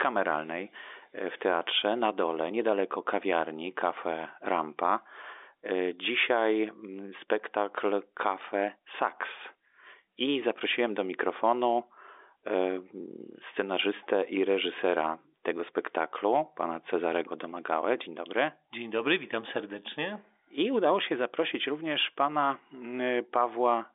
kameralnej e, w teatrze na dole, niedaleko kawiarni Kafe Rampa. E, dzisiaj mm, spektakl Kafe Sax. I zaprosiłem do mikrofonu E, scenarzystę i reżysera tego spektaklu, pana Cezarego Domagałę. Dzień dobry. Dzień dobry, witam serdecznie. I udało się zaprosić również pana mm, Pawła